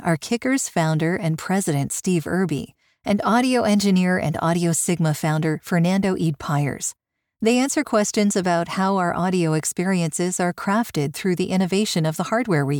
are Kickers founder and president Steve Irby and audio engineer and Audio Sigma founder Fernando Eid Pires. They answer questions about how our audio experiences are crafted through the innovation of the hardware we